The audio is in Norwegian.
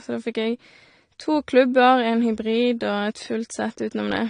Så da fikk jeg to klubber, én hybrid og et fullt sett utenom det.